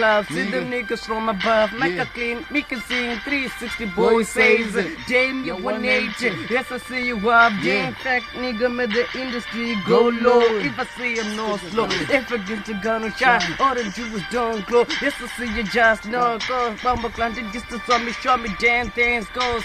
club, see the niggas from above. Make yeah. a clean, make a scene. 360 boy, boy says it. Damn, you 180. Yes, I see you up. Yeah. In fact, nigga, made the industry go, low. If I see you, no slow. If I get to gonna shine, all the jewels don't glow. Yes, I see you just knock go. From a client, just to me, show me damn things. Go